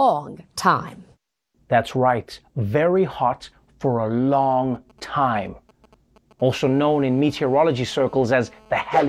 long time. That's right, very hot for a long time. Also known in meteorology circles as the Halle